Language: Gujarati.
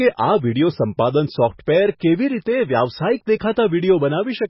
કે આ વિડિયો સંપાદન સોફ્ટવેર કેવી રીતે વ્યાવસાયિક દેખાતા વીડિયો બનાવી શકે